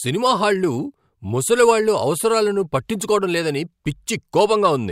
Cinema హాళ్లు ముసలి వాళ్ళ అవసరాలను పట్టించుకోవడం లేదని పిచ్చి కోపంగా ఉంది.